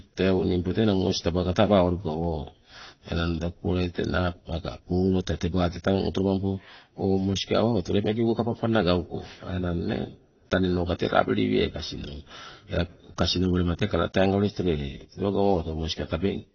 Eu ningpo tee os taba katabawaluko enang naba kokole naba maka polo tee teba tang otolomampo. O moska awa owatu lepo meeke uwaka pampanna gauko enang nee tanenoka tee la wili kasino, tee asinoka welema la teka teenga welestoleai tewago awa owatu moska tabeng.